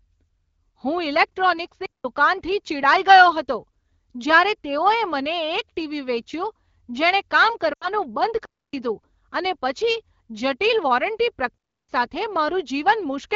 હું ઇલેક્ટ્રોનિક્સની દુકાનથી ચિડાઈ ગયો હતો જ્યારે તેઓએ મને એક ટીવી વેચ્યું જેણે કામ કરવાનું બંધ દીધું અને પછી જટિલ વોરંટી પ્રક્રિયા સાથે મારું જીવન મુશ્કેલ